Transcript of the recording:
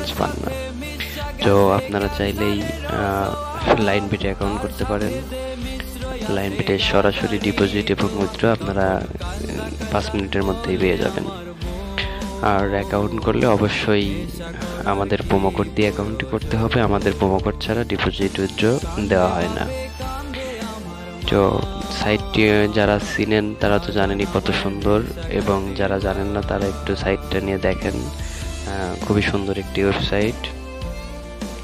পান না তো আপনারা চাইলেই লাইন বিটে অ্যাকাউন্ট করতে পারেন লাইন বিটে সরাসরি ডিপোজিট এবং মুদ্রা আপনারা পাঁচ মিনিটের মধ্যেই পেয়ে যাবেন আর অ্যাকাউন্ট করলে অবশ্যই আমাদের কোড দিয়ে অ্যাকাউন্টটি করতে হবে আমাদের কোড ছাড়া ডিপোজিট উইথড্র দেওয়া হয় না তো সাইটটি যারা চিনেন তারা তো জানেনই কত সুন্দর এবং যারা জানেন না তারা একটু সাইটটা নিয়ে দেখেন খুবই সুন্দর একটি ওয়েবসাইট